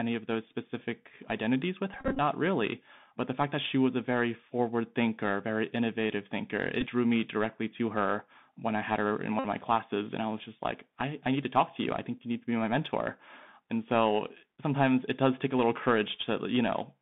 any of those specific identities with her? Not really. But the fact that she was a very forward thinker, very innovative thinker, it drew me directly to her when I had her in one of my classes. And I was just like, I, I need to talk to you. I think you need to be my mentor. And so sometimes it does take a little courage to, you know,